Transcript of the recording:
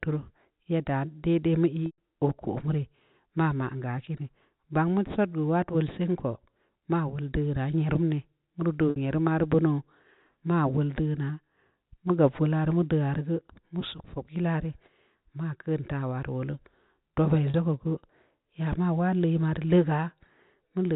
tu ruu, yadda dai-dai mu ii oo koo mu rii, ma maan geu aah kiini, bang mu sod keu wad wol sen ko, ma wol deuna yerum dii, mu deu yerum harr beunou, maa wol deunaa, mu gab wola rii mu deu aah rii gu, mu sug fogyla rii, maa keud taa wa rii wolu, dobai zogo gu, ya mau wad lema rii leugaa, mu